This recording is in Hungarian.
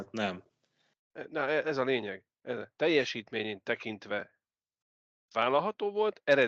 volt? Nem. Na, e, ez a lényeg. Ez a teljesítményét tekintve vállalható volt,